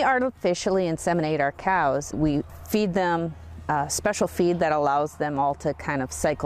artificially inseminate our cows, we feed them a special feed that allows them all to kind of cycle